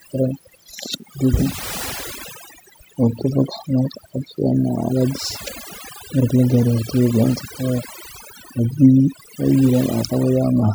furan, deggan, oo ka fog xanaaq, cabsi ama cadaadis. Marka la gaaro waqtiga bixinta kirada, haddii ay jiraan caqabado ama